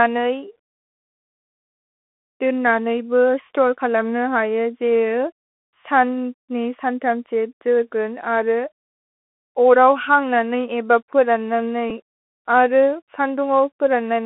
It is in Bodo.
एउननेइ, तेउननेइ ब स्तोर् खलम्ने हय। जे सन्नेइ, सन्तम्सेज् त्सेगुन् अर् ओरौ हन्गनेइ, एब पुरनेअनेइ, अर् सन्दुन्गओ पुरनेअनेइ